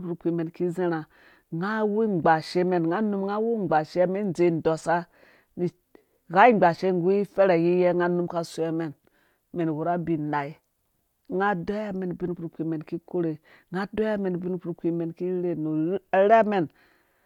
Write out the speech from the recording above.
kpukpii mɛn ki zharha nga awu gbashe mɛn nga nun nga num nga wu gbashia men dzee dɔsa ni gha gbashe nggu ferha yiyɛ nga num ka soiya mɛn mɛn wurha abi unai nga deyiwa mɛn ubin kpurkpii mɛn ki korhe nga dyiwa mɛn ubin